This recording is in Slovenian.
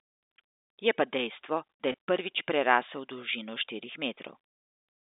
Je pa dejstvo, da je prvič prerasel dolžino štirih metrov.